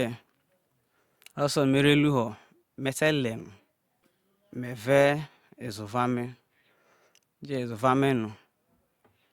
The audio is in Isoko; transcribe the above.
oware ososuo no mere lu ho me te le no me ve woze ovo me je̱ woze ova me